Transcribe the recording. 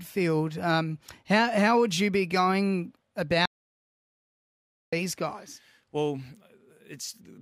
midfield. Um, how how would you be going about these guys? Well, it's the